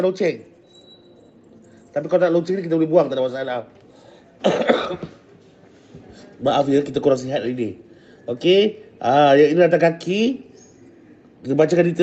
dengan loceng. Tapi kalau nak loceng ni kita boleh buang. Tak ada masalah. Maaf ya. Kita kurang sihat hari ni. Okey. Ah, yang ini rata kaki. Kita bacakan